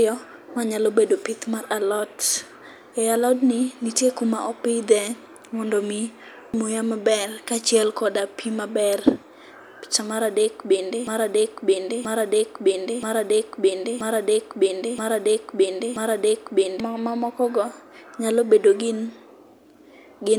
onyalo bedo pith mar alot. E alodni nitie kuma opidhe mondo mi muya maber kaachiel koda pi maber. Picha mar adek bende mamokogo nyalo bedo ni gin